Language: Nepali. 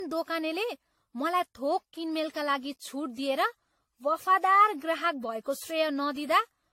दोकानले मलाई थोक किनमेलका लागि छुट दिएर वफादार ग्राहक भएको श्रेय नदिँदा